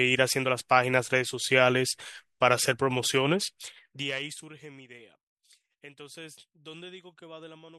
ir haciendo las páginas, redes sociales para hacer promociones. De ahí surge mi idea. Entonces, ¿dónde digo que va de la mano